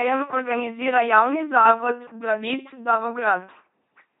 sejem organizira javni zavod Dravit Davograd.